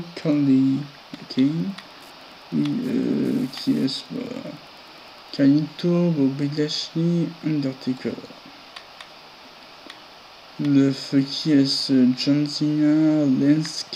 Conley. Kane. Euh, qui est bah, Kalito, Lashley, Undertaker. Le feu qui est John Cena, Lensky,